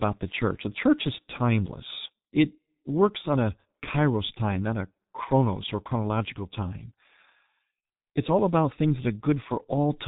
about the church. The church is timeless. It works on a kairos time, not a chronos or chronological time. It's all about things that are good for all